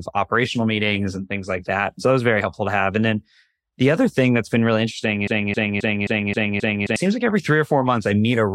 operational meetings and things like that. So that was very helpful to have. And then the other thing that's been really interesting seems like every three or four months I meet a